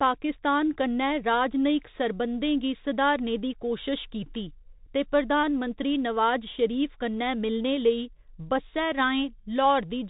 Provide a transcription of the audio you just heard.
पाकिस्तान कन्नै राजनयिक सरबंधें गी सुधारने दी कोशश कीती ते प्रधानमंत्री नवाज शरीफ कन्नै मिलने लेई बस्सै राहें लाहौर दी